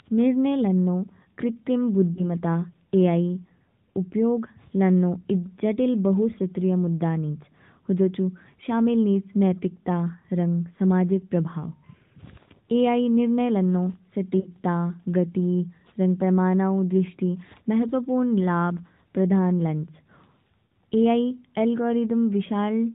निर्णय लान्नो कृत्रिम बुद्धिमता ए आई उपयोग लान्नो ईद जटिल बहुसत्रिय मुद्दा नीच। होदो चू शामिल नीच नैतिकता रंग सामाजिक प्रभाव। ए आई निर्णय लान्नो सटीकता, गति, रंग पैमाना ऊ दृष्टि महत्त्वपूर्ण लाभ प्रदान लांच। A I algorithm Vishal